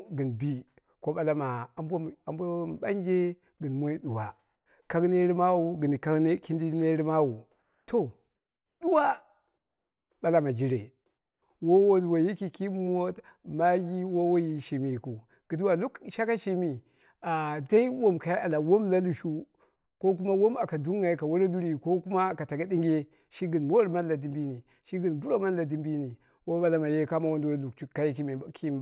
gɨn bi ko ɓala ma ambo ambom ɓanje gɨn moi dpuwa, kang net maawu gɨn kindi kang net maawu, to ɗuwa ɓala ma jire, woi wonduwoi yiki ki moot, maggi, woi woiyi shimi yikiu kɨduwa lokashi shakai shimi ah dai wom kai ala wom la lushu ko kuma wom aka dungghai ka wore dirrii ko kuma ka tako ɗinge, shi gɨn moot mani la dimbini, shi gɨn buro mani la dimbini woi ɓala ma kamo won duwoi lukshukka ki mɨ